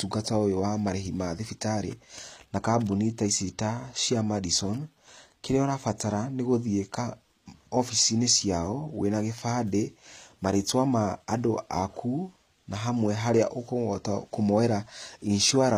ũtungata ũyũ wa marĩhi ma thibĩtarĩ na kambuni ta ici ta cia Madison. Kĩrĩa ũrabatara nĩgũthiĩ obici-inĩ ciao wĩna gĩbandĩ, marĩtwa ma andũ aku, na hamwe harĩa ũkũhota kũmoera insurance